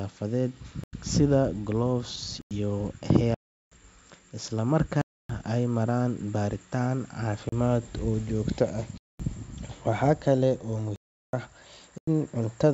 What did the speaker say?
nadaafadeed, sida gloves, iyo dhar Shaqaalaha waa in ay maraan baaritaanno caafimaad oo joogto ah. Cunnada waa in